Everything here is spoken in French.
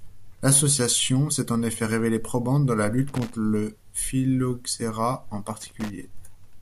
L'association s'est en effet révélée probante dans la lutte contre le phylloxéra en particulier.